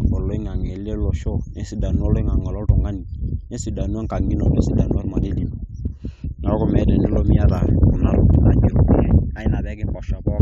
oloingang'e lolosho. nesidanu oloing'ang'e lotultung'ani, nesidanu enkang ino nesidnu olmarei lino. neeku meeta enilo miata iropiyiani, neeku ina pee kimposh pookin,